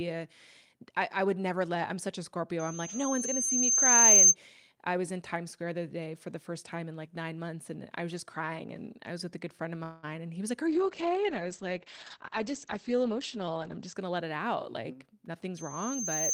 a I, I would never let i'm such a scorpio i'm like no one's gonna see me cry and i was in times square the other day for the first time in like nine months and i was just crying and i was with a good friend of mine and he was like are you okay and i was like i just i feel emotional and i'm just gonna let it out like mm-hmm. nothing's wrong but